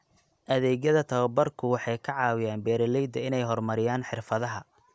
Adeegyada tababarku waxay ka caawiyaan beeralayda inay horumariyaan xirfadaha.